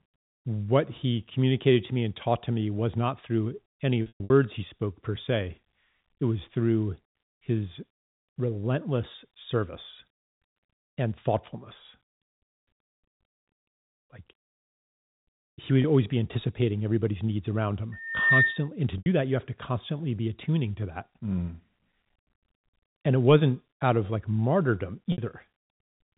what he communicated to me and taught to me was not through any of the words he spoke per se, it was through his relentless service and thoughtfulness. Like he would always be anticipating everybody's needs around him constantly. And to do that, you have to constantly be attuning to that. Mm. And it wasn't out of like martyrdom either.